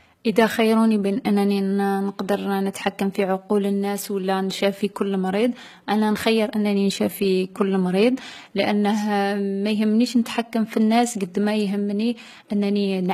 ﻿إذا خيروني بين أنني نقدر نتحكم في عقول الناس ولا نشافي كل مريض، أنا نخير أنني نشافي كل مريض لأنه ما يهمنيش نتحكم في الناس قد ما يهمني أنني